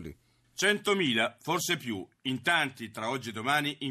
100.000, forse più, in tanti tra oggi e domani